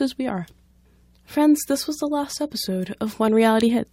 as we are. Friends, this was the last episode of When Reality Hits.